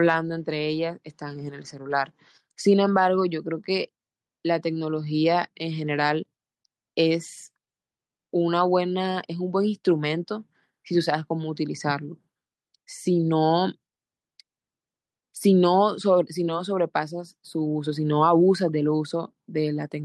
hablando entre ellas, están en el celular. Sin embargo, yo creo que la tecnología en general es una buena, es un buen instrumento si tú sabes cómo utilizarlo. Si no, si no, sobre, si no sobrepasas su uso, si no abusas del uso de la